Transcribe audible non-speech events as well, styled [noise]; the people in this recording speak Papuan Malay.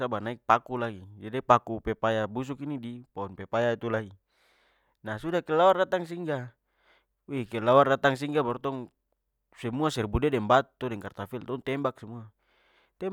sa bawa naik- paku lagi. Jadi de paku pepaya busuk ini di pohon pepaya itu lagi. Nah sudah, kelelawar datang singgah. [unintelligible] kelelawar datang singgah baru tong semua serbu de deng batu to, deng kartafel. Tong tembak semua. Tembak